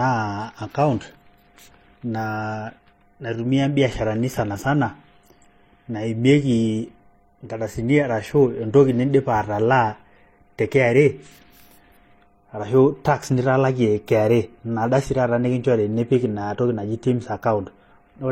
naa akaount, naitumia imbiasharani sanasana, naimieki inkardasini arashu toki nindipa atalaa te KRA, arashu tax nitalakie KRA. Ina kardasi dooshi taata kinchori pee ipik Ina toki naji TIMS akaount.